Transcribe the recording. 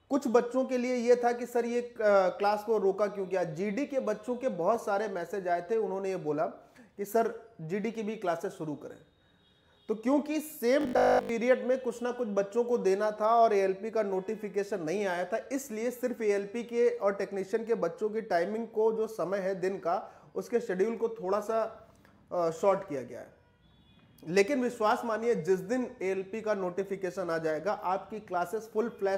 कुछ बच्चों के लिए ये था कि सर ये क्लास को रोका क्यों गया जीडी के बच्चों के बहुत सारे मैसेज आए थे उन्होंने ये बोला कि सर जीडी की भी क्लासेस शुरू करें तो क्योंकि सेम टाइम पीरियड में कुछ ना कुछ बच्चों को देना था और ए का नोटिफिकेशन नहीं आया था इसलिए सिर्फ ए के और टेक्नीशियन के बच्चों की टाइमिंग को जो समय है दिन का उसके शेड्यूल को थोड़ा सा शॉर्ट किया गया है लेकिन विश्वास मानिए जिस दिन एएलपी का नोटिफिकेशन आ जाएगा आपकी क्लासेस फुल फ्लैश